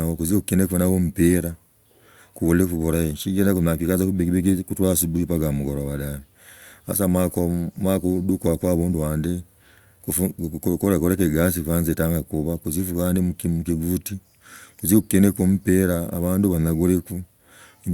khukuniko nnaba mpira khuuliko butata siichira zimaa khiba tza khubigibigi khuto asubui mbaka jioni sasa mwakadukak abundu hand kulakolekha egasi kwanza emotetaba ekuba gutze efwane mukiguti gutze khukiniko omera ja abandu banakurekw